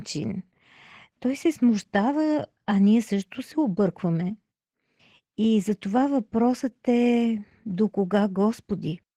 начин. Той се смущава, а ние също се объркваме. И за това въпросът е до кога Господи?